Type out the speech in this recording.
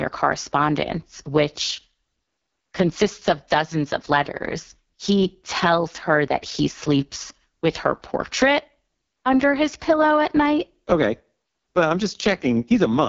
their correspondence, which consists of dozens of letters, he tells her that he sleeps with her portrait under his pillow at night. Okay. But I'm just checking. He's a